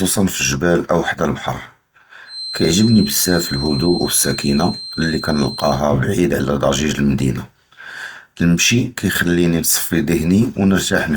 פִי-אֶל-גְּבָּאל אוּ חַדָּא לְבַּחַר. כַּיַּעְגְּבּנִי בְּזַבַּא אֶל-הַדּוּء וְאֶל-סֻקִּינָה, לִיּ כַּנִּלְקַאּהָ בְּעִיד עַל דַּזִּ'יָּאג אֶל-מַדִּינָה. אֶל-מַשִׁי כַּיְחַלִּינִי נְצַפִּי דְּהוּנִי, וּנִרְתַּח